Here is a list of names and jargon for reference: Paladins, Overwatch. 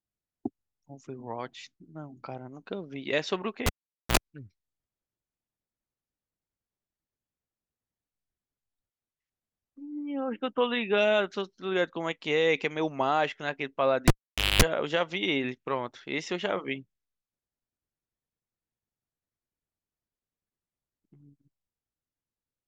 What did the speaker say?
Overwatch? Não, cara, nunca vi. É sobre o quê? Hum. Hum, Eu acho que eu tô ligado, tô tô ligado como é que é, que é meio mágico, né? Aquele Paladins. já, eu já vi ele, pronto. Esse eu já vi. Hum.